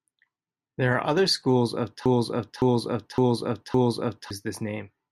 There are other schools of T'ai use this name.